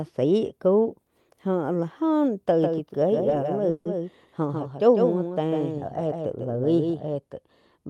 áh saih cau jo áh la jo ni toi chá kieg ká laig joh óh chaum muo téin óh éh taig loi óh éh tai